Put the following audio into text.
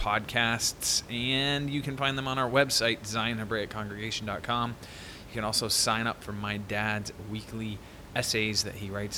podcasts, and you can find them on our website, ZionHebraicCongregation.com. You can also sign up for my dad's weekly essays that he writes